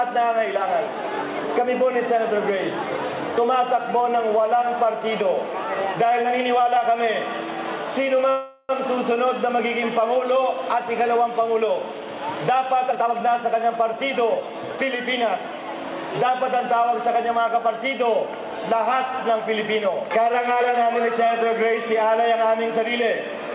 nangangailangan. Kami po ni Senator Grace, tumatakbo ng walang partido dahil naniniwala kami sino mang susunod na magiging Pangulo at ikalawang Pangulo. Dapat ang tawag na sa kanyang partido, Pilipinas. Dapat ang tawag sa kanyang mga kapartido, lahat ng Pilipino. Karangalan namin ni Senator Grace si Alay ang aming sarili